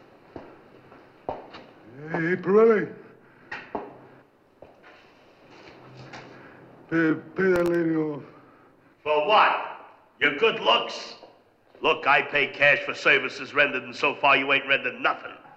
Hey, Pirelli. Pay, pay that lady off. For what? Your good looks? Look, I pay cash for services rendered, and so far you ain't rendered nothing.